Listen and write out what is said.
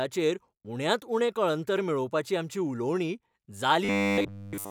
कार्डाचेर उण्यांत उणें कळंतर मेळोवपाचीं आमचीं उलोवणीं जालीं बाबा एकदाचीं